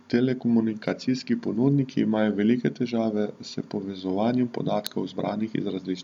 telekomunikacijski ponudniki imajo velike težave s povezovanjem podatkov, zbranih iz